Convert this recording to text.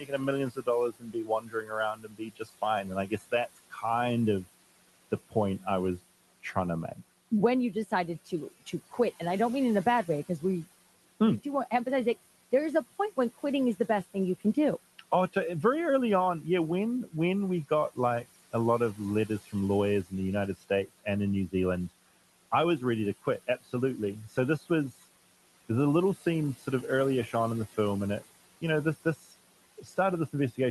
You can have millions of dollars and be wandering around and be just fine. And I guess that's kind of the point I was trying to make. When you decided to to quit, and I don't mean in a bad way, because we, mm. we hmm. do want to emphasize that there is a point when quitting is the best thing you can do. Oh, to, very early on, yeah. When when we got like a lot of letters from lawyers in the United States and in New Zealand, I was ready to quit, absolutely. So this was there's a little scene sort of earlyish on in the film, and it, you know, this this started this investigation